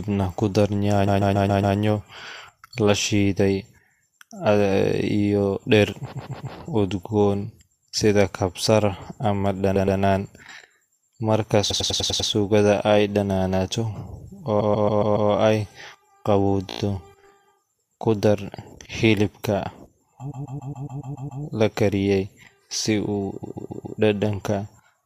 ku dar yaanyo la shiiday iyo dhir udgoon sida kabsar ama dhanaan. Marka suugada ay dhadhanto oo ay qaroowdo, ku dar hilibka la kariyey si uu dhadhanka